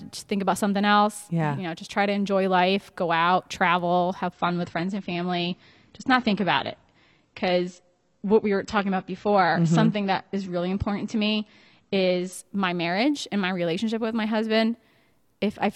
just think about something else. Yeah. You know, just try to enjoy life, go out, travel, have fun with friends and family, just not think about it. Because what we were talking about before, mm-hmm. something that is really important to me is my marriage and my relationship with my husband. If I